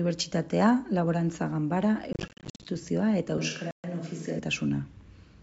unibertsitatea, Laborantza Ganbara, Euskal Instituzioa eta euskararen ofizialtasuna.